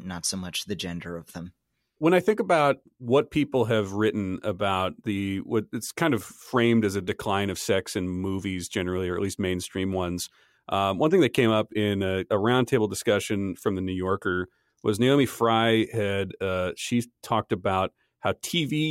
not so much the gender of them when I think about what people have written about the what it's kind of framed as a decline of sex in movies generally, or at least mainstream ones. Um, one thing that came up in a, a, roundtable discussion from the New Yorker was Naomi Fry had uh, she talked about how TV